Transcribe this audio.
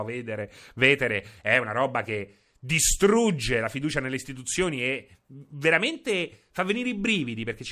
Capoavedere, Vetere, è una roba che distrugge la fiducia nelle istituzioni e veramente fa venire i brividi perché ci